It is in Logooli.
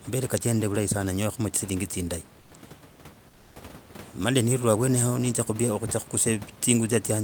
mavele gachendl bulahi sana. Nyoleko silingi zindayi. Malle nendula awenao ninzya kubiashara kugudzia zingutsa tsyanje